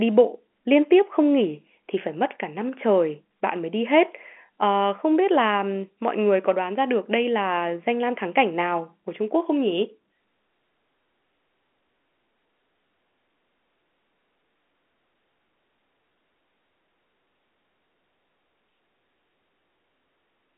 đi bộ liên tiếp không nghỉ thì phải mất cả năm trời bạn mới đi hết. Ờ, không biết là mọi người có đoán ra được đây là danh lam thắng cảnh nào của Trung Quốc không nhỉ?